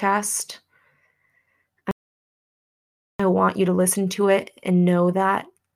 podcast, I want you to listen to it and know that